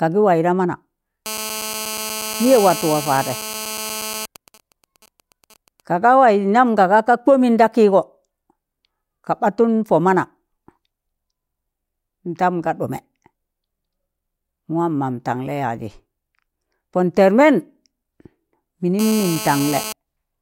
kagị waị da mana, mịyẹ watu wa padẹ ka ga waịz nam ka ga ka kwọmịn da kịgọ, ka ɓatụun pọ mana ntam ka ɗụmẹ, nwam man tanlẹ yazị pọn tar mẹn mịnịm mịn tanlẹ,